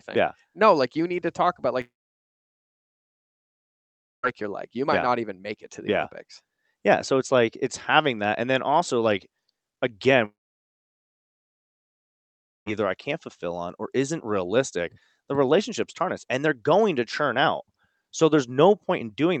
Yeah. No, like you need to talk about like, break your leg. You might yeah. not even make it to the yeah. Olympics. Yeah. So it's like, it's having that. And then also like, again, either I can't fulfill on or isn't realistic, the relationship's tarnished and they're going to churn out. So there's no point in doing